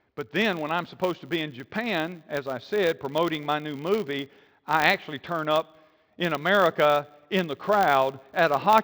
But then, when I'm supposed to be in Japan, as I said, promoting my new movie, I actually turn up in America in the crowd at a hockey